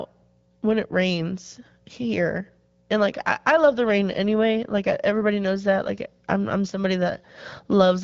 when it rains here and like I, I, love the rain anyway like I, everybody knows that like I'm, I'm somebody that loves